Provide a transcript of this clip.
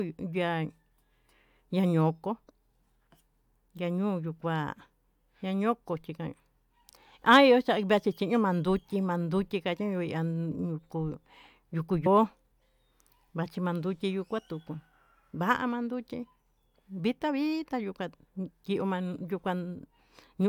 ya'á ña'a ñokó ña'a yuñuu kuá ñañoko chikain ayuu chaí machichi manduu nduchi manduchi kachiñuu ñan ñuu kuu yuku yo'ó machi manduchi tuu kua yukuu va'a manduchí vivita yuu kuan yuu kuan